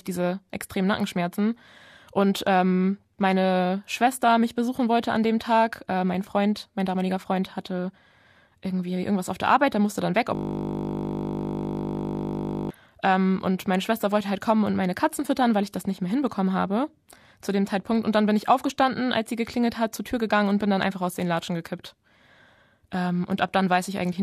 diese extremen Nackenschmerzen. Und ähm, meine Schwester mich besuchen wollte an dem Tag. Äh, mein Freund, mein damaliger Freund hatte irgendwie irgendwas auf der Arbeit, da musste dann weg, obwohl Ähm, und meine Schwester wollte halt kommen und meine Katzen füttern, weil ich das nicht mehr hinbekommen habe zu dem Zeitpunkt. Und dann bin ich aufgestanden, als sie geklingelt hat, zur Tür gegangen und bin dann einfach aus den Latschen gekippt. Ähm, und ab dann weiß ich eigentlich